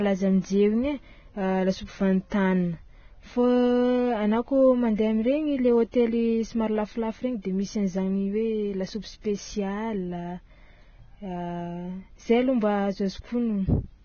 malaza amin-jeo igny ai lasopy van-tan fa anà kôa mandeha am'regny le hôtely somary lafolafo regny de misy an'zany hoe lasopy spesiala zay aloha mba azoazoko onona.